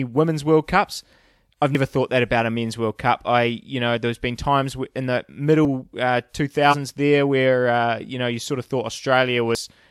women's World Cups. I've never thought that about a men's World Cup. I, you know, there's been times in the middle uh, 2000s there where, uh, you know, you sort of thought Australia was